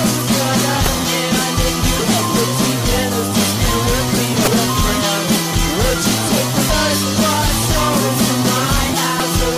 was gonna end? and if you up for two dinners to stay with me look around. Would you take the first bus over to my house, or